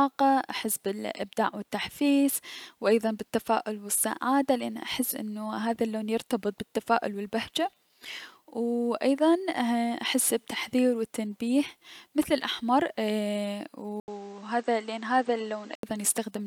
الطاقة احس بلأبداغ و التحفيز، و ايضا بالتفائل و السغادة لأن احس انه هذا اللون يرتبط بالتفائل و البهجة و ايضا ايي- احس بتحذير و تنبيه مثل الأحمر ايي- وو لأن هذا اللون ايضا يستخدم